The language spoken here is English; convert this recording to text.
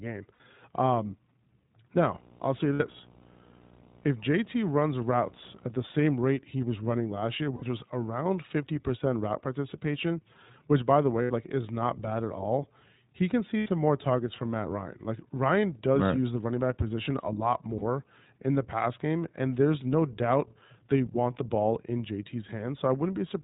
game. Um, now I'll say this: if JT runs routes at the same rate he was running last year, which was around 50% route participation, which by the way, like is not bad at all, he can see some more targets from Matt Ryan. Like Ryan does right. use the running back position a lot more in the pass game, and there's no doubt they want the ball in JT's hands. So I wouldn't be